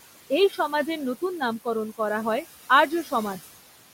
এই সমাজের নতুন নামকরণ করা হয় আর্য সমাজ।